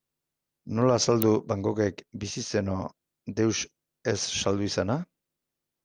Nola azaldu Van Goghek, bizi zeno, deus ez saldu izana?